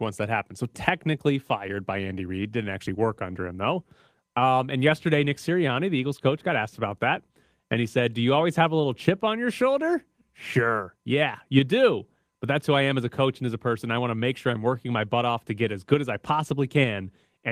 once that happens. So technically fired by Andy Reid. Didn't actually work under him though. Um, and yesterday, Nick Sirianni, the Eagles coach, got asked about that, and he said, "Do you always have a little chip on your shoulder?" Sure, yeah, you do. But that's who I am as a coach and as a person. I want to make sure I'm working my butt off to get as good as I possibly can. And